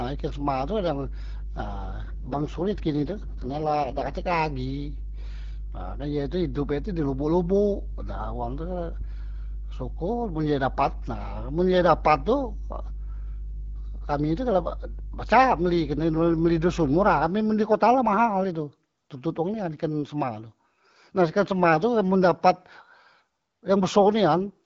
nah ikan sema tu dem ha bang solet kini tu, kerne la dak katek lagi ha kan ye tu idop e tu di lobok- lobok nah uwang tu kan, sokor men ye dapat, nah men ye dapat tu kami tu galak ep pacak belike kerne beli doson murah, amen di kota la mahal he tu tontot wong nian ikan sema tu, nah ikan sema tu men dapat yang beso nian.